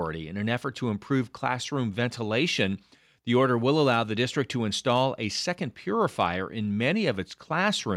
Authority in an effort to improve classroom ventilation. The order will allow the district to install a second purifier in many of its classrooms,